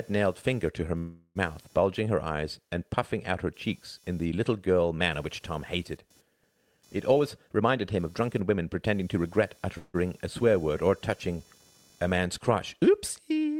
nailed finger to her mouth, bulging her eyes and puffing out her cheeks in the little girl manner which Tom hated. It always reminded him of drunken women pretending to regret uttering a swear word or touching a man's crotch. Oopsie!